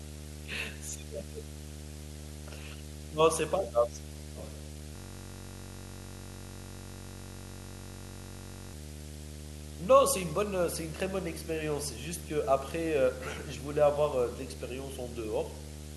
C'est- Non, c'est pas grave. c'est pas grave. non, c'est une bonne, c'est une très bonne expérience. C'est juste que après, euh, je voulais avoir euh, de l'expérience en dehors.